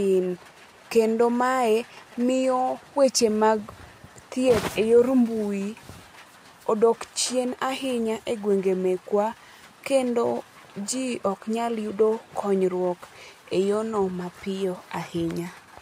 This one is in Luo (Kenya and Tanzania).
kendo mae miyo weche mag theith e yor mbui odok chien ahinya e gwenge mekwa kendo jii ok nyal yudo konyruok e yono mapiyo ahinya